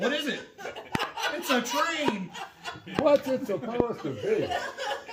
what is it? It's a train. What's it supposed to be?